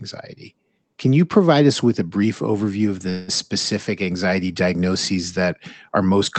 anxiety. Can you provide us with a brief overview of the specific anxiety diagnoses that are most